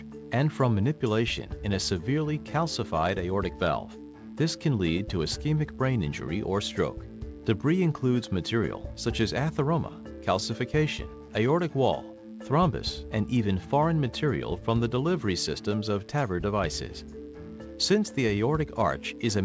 and from manipulation in a severely calcified aortic valve. This can lead to ischemic brain injury or stroke. Debris includes material such as atheroma, calcification, aortic wall, thrombus, and even foreign material from the delivery systems of TAVR devices. Since the aortic arch is a